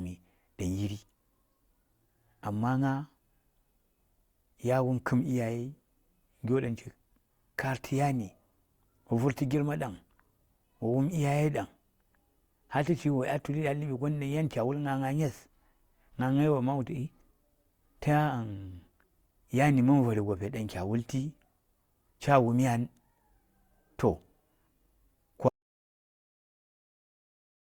dan yiri ngah yawum kam iyaye gyo ɗan chi karta yani wa virta girma ɗang wawum iyaye ɗang har ta chigri wa day tuliɗi a lab wan ɗan ngah ngah nges waman wultu ta yani man vari gopes dan kya wulti cha wumi yan? to kwana